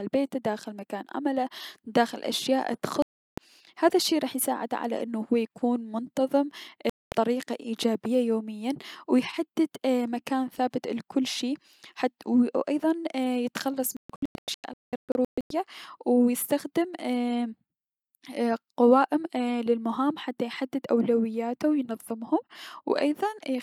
بيته ،داخل مكان عمله، داخا اشياء تخصه، هذا الشي راح يساعده على انو هو يكون منتظم اي- بطريقة ايجابية يوميا، و يحدد اي- مكان ثابت لكل شي حت و ايضا يتخلص من كل الأشياء الغير ضرورية، و يستخدم اييي- قوائم ايي- للمهام حتى يحدد اولوياته و ينضمهم و ايضا